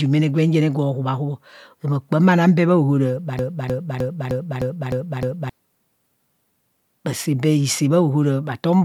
yamene gwen jen gwo hubhahub ọ. Ozama kpaam bha nang bee bha ohora. gha Bha saa bee isen bha ohora, bha tom